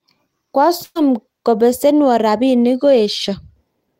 koasom kobesenwon robinik koesyo